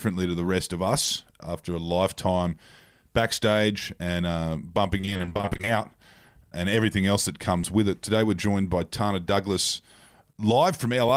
differently to the rest of us after a lifetime backstage and uh, bumping in and bumping out and everything else that comes with it. Today we're joined by Tana Douglas live from LA.